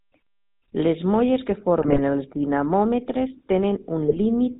Les molles que formen els dinamòmetres tenen un límit